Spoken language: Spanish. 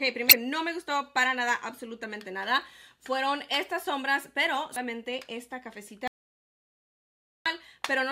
primero que no me gustó para nada, absolutamente nada, fueron estas sombras, pero solamente esta cafecita igual, pero no